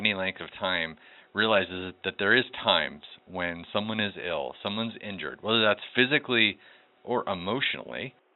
any length of time realizes that there is times when someone is ill, someone's injured, whether that's physically or emotionally,